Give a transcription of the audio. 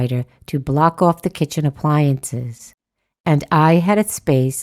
to block off the kitchen appliances. And I had a space